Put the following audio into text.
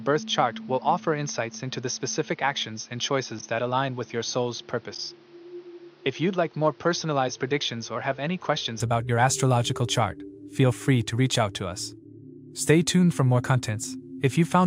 birth chart will offer insights into the specific actions and choices that align with your soul's purpose. If you'd like more personalized predictions or have any questions about your astrological chart, feel free to reach out to us. Stay tuned for more contents. If you found